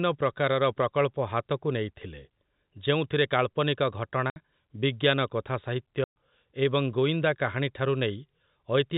ପ୍ରକାରର ପ୍ରକଳ୍ପ ହାତକୁ ନେଇଥିଲେ, ଯେଉଁଥିରେ କାଳ୍ପନିକ ଘଟଣା, ବିଜ୍ଞାନ କଥାସାହିତ୍ୟ ଏବଂ ଗୋଇନ୍ଦା କାହାଣୀଠାରୁ ନେଇ